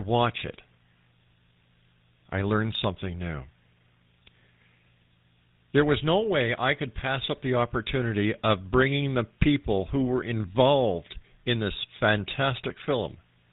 watch it, I learn something new. There was no way I could pass up the opportunity of bringing the people who were involved in this fantastic film